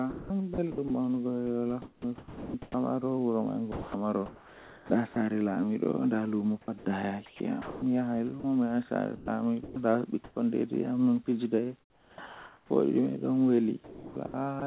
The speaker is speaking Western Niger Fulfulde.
buri yidugo kanjum woni gertugal ngam tomi wurni gertugam neebi-neebi mi wawan mi hirsa dum mi